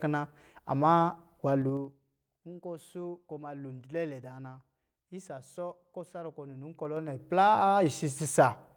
kɔ̄ na. Ama nwa lo nkɔ̄ ɔ so kɔ̄ ɔ ma lo nlɛlɛ dāā na, isa sɔ kɔ̄ ɔ sarɔ kɔ̄ ɔ nunu nkɔɔ nɛ plaa isisi sa.